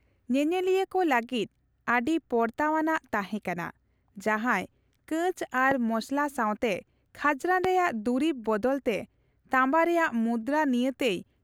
ᱧᱮᱧᱮᱞᱤᱭᱟᱹ ᱠᱚ ᱞᱟᱹᱜᱤᱫ ᱟᱹᱰᱤ ᱯᱚᱲᱛᱟ ᱟᱱᱟᱜ ᱛᱟᱦᱮᱸ ᱠᱟᱱᱟ, ᱡᱟᱦᱟᱸᱭ ᱠᱟᱸᱪ ᱟᱨ ᱢᱚᱥᱚᱞᱟ ᱥᱟᱣᱛᱮ ᱠᱷᱟᱡᱱᱟ ᱨᱮᱭᱟᱜ ᱫᱩᱨᱤᱵ ᱵᱚᱫᱚᱞ ᱛᱮ ᱛᱟᱢᱵᱟ ᱨᱮᱭᱟᱜ ᱢᱩᱫᱨᱟ ᱱᱤᱭᱟᱹᱛᱮᱭ